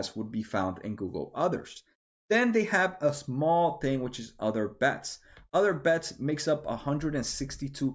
would be found in Google Others. Then they have a small thing which is other bets. Other bets makes up $162